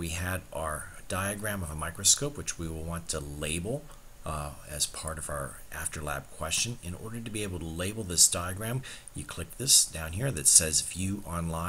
we had our diagram of a microscope, which we will want to label uh, as part of our after lab question. In order to be able to label this diagram, you click this down here that says view online